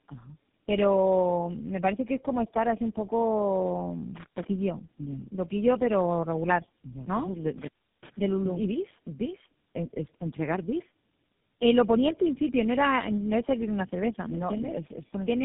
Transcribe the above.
Pero me parece que es como estar así un poco loquillo. Loquillo, pero regular. ¿no? Eso es De Lulú. ¿Y beef? ¿Beef? ¿Entregar beef? Eh, lo ponía al principio, no era no es servir una cerveza, ¿me no, entiendes? Es, es poner,